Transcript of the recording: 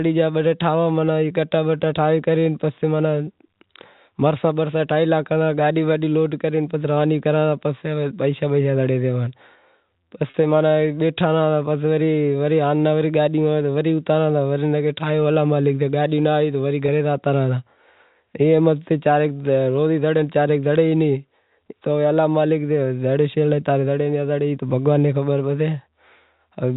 زڑی گیا ٹھاواں مانیں کٹا بٹا ٹھاوے کرے پسے مرساں برساں ٹھائی لیاں، گاڈی باڈی لوڈ کرے روانی کراں پسے پیسا بیسا زڑیں تا، پسے بیٹھا رہاں تا گاڈی اتاری پسے الا مالک اے پسے گھرے زاتا رہاں۔ ایئں اماں نیں چا رے روزی زڑے چا رے زڑے نئیں، پسے الا مالک سے زڑی ناں زڑی بھگوان نیں خبر۔